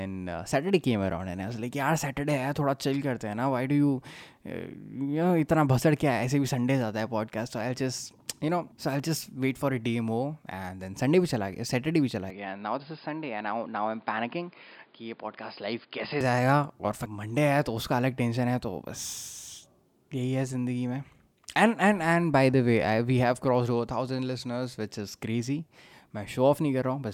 then Saturday came around and like यार Saturday है थोड़ा चिल करते हैं ना वाई डू यू यू इतना भसड़ क्या है ऐसे भी संडे जाता है podcast I just you know so I just wait for a day more and then Sunday भी चला गया सैटरडे भी चला गया now this is Sunday and now now I am panicking कि ये पॉडकास्ट लाइव कैसे जाएगा और फिर मंडे है तो उसका अलग टेंशन है तो बस यही है ज़िंदगी में and and and by the way I we have cross over thousand listeners which is crazy मैं शो ऑफ नहीं कर रहा हूँ बस